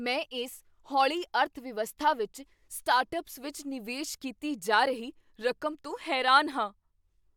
ਮੈਂ ਇਸ ਹੌਲੀ ਅਰਥਵਿਵਸਥਾ ਵਿੱਚ ਸਟਾਰਟਅੱਪਸ ਵਿੱਚ ਨਿਵੇਸ਼ ਕੀਤੀ ਜਾ ਰਹੀ ਰਕਮ ਤੋਂ ਹੈਰਾਨ ਹਾਂ।